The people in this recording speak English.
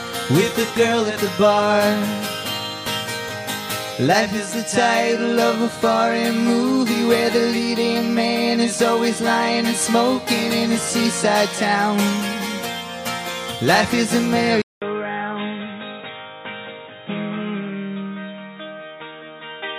with the girl at the bar. Life is the title of a foreign movie where the leading man is always lying and smoking in a seaside town. Life is a merry-go-round.